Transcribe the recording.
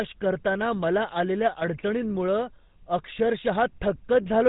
करताना मला आलेल्या अडचणींमुळं अक्षरशः थक्कच झालोय